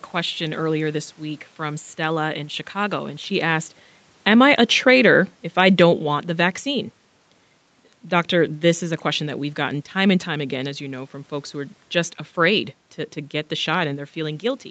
a question earlier this week from Stella in Chicago, and she asked, Am I a traitor if I don't want the vaccine? Doctor, this is a question that we've gotten time and time again, as you know, from folks who are just afraid to, to get the shot and they're feeling guilty.